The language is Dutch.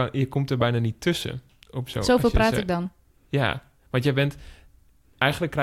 kan, je komt er bijna niet tussen. Op zo, Zoveel praat ik dan. Ja, want jij bent... Eigenlijk krijg